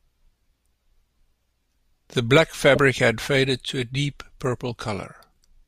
The black fabric had faded to a deep purple colour.